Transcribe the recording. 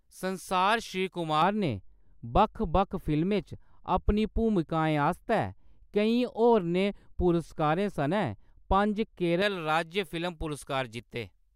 संसार श्रीकुमार ने बक्ख-बक्ख फिल्में च अपनी भूमिकाएं आस्तै केईं होरनें पुरस्कारें सनै पंज केरल राज्य फिल्म पुरस्कार जित्ते।